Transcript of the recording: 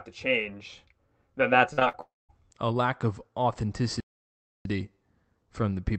to change, then that's not A lack of authenticity from the people